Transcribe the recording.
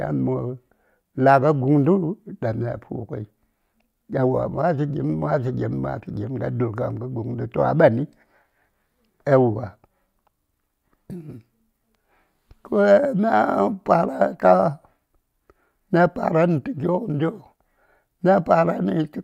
yan nə la:gə guŋdə ɗaŋ mya fu:gən aeyauwa ma fi gin ma fi gin ma fi gin a dulga:m guŋdə toh a ɓani eyauwa koyan mya para ta mya paran tə gyo gəndioh mya parani tə